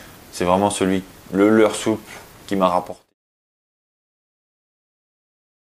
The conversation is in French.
C'est vraiment celui, le leur soupe qui m'a rapporté les plus gros poissons et le plus grand nombre